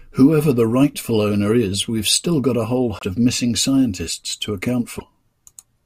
Whoever the rightful owner is we've still got a whole of missing scientists to account for.